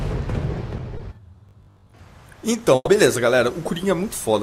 Então, beleza, galera. O Coringa é muito foda,